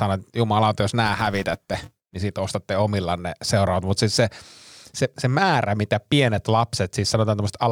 sanoin, että jumalauta, jos nämä hävitätte, niin sit ostatte omillanne seuraavat. Mutta siis se, se, se, määrä, mitä pienet lapset, siis sanotaan tämmöiset